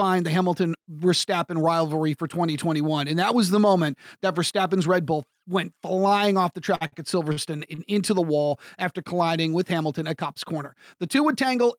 defined the Hamilton Verstappen rivalry for 2021. And that was the moment that Verstappen's Red Bull went flying off the track at Silverstone and into the wall after colliding with Hamilton at Copse Corner. The two would tangle